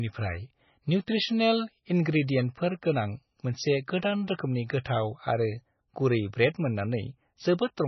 nutritional इनग्रेडियेन्टफोर गोनां मोनसे गोदान रोखोमनि गोथाव आरो गुरै ब्रेड मोन्नानै जोबोद